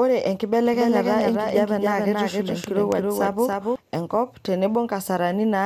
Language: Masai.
Ore enkibelekenyata enkijiepe naa keitushul enkirowuaj sapuk enkop tenebo nkasarani